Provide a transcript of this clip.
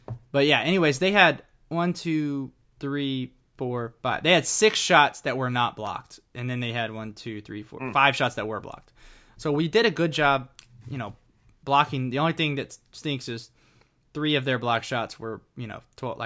But yeah, anyways, they had one, two, three, four, five. They had six shots that were not blocked, and then they had one, two, three, four, mm. five shots that were blocked. So we did a good job, you know, blocking. The only thing that stinks is three of their block shots were, you know, like